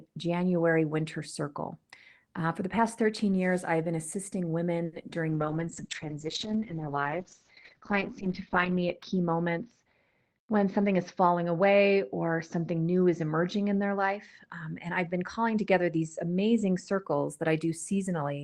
January Winter Circle. Uh, for the past 13 years, I've been assisting women during moments of transition in their lives. Clients seem to find me at key moments when something is falling away or something new is emerging in their life. Um, and I've been calling together these amazing circles that I do seasonally